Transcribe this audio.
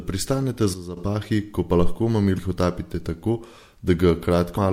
pristanete za zapahi, ko pa lahko mamilo pretihotapite tako, da ga kratko